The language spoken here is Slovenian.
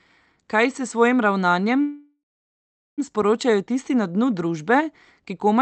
Kaj s svojim ravnanjem sporočajo tistim na dnu družbe, ki komaj